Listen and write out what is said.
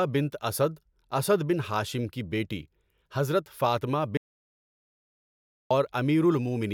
بنت اسد، اسد بن ہاشم کی بیٹی، حضرت فاطمہ اور امیر المومنین